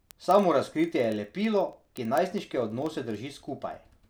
Samorazkritje je lepilo, ki najstniške odnose drži skupaj.